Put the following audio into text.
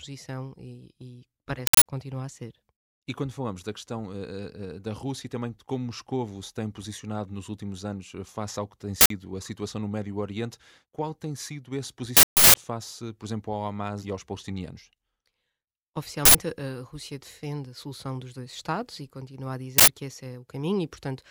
posição e, e parece que continua a ser. E quando falamos da questão uh, uh, da Rússia e também de como Moscovo se tem posicionado nos últimos anos face ao que tem sido a situação no Médio Oriente, qual tem sido esse posicionamento face, por exemplo, ao Hamas e aos palestinianos? Oficialmente, a Rússia defende a solução dos dois Estados e continua a dizer que esse é o caminho, e, portanto,